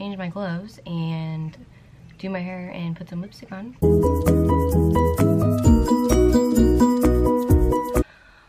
change my clothes and do my hair and put some lipstick on.